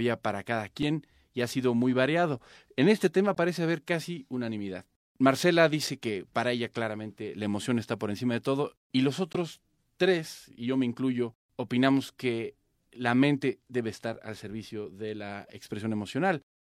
había para cada quien y ha sido muy variado. En este tema parece haber casi unanimidad. Marcela dice que para ella claramente la emoción está por encima de todo y los otros tres, y yo me incluyo, opinamos que la mente debe estar al servicio de la expresión emocional.